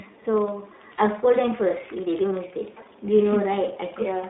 so I'll scold them first if they do mistake you know right I could